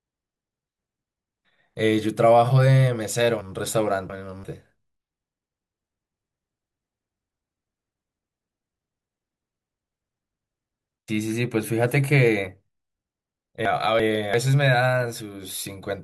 Eh, yo trabajo de mesero en un restaurante. Sí, sí, sí, pues fíjate que... Eh, a a veces me dan sus cincuenta